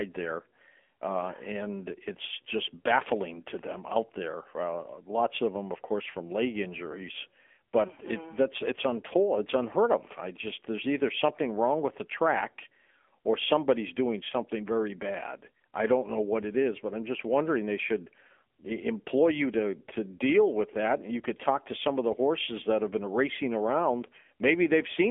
there, uh, and it's just baffling to them out there. Uh, lots of them, of course, from leg injuries but mm-hmm. it, that's it's untold, it's unheard of. I just there's either something wrong with the track, or somebody's doing something very bad. I don't know what it is, but I'm just wondering they should employ you to to deal with that. You could talk to some of the horses that have been racing around. Maybe they've seen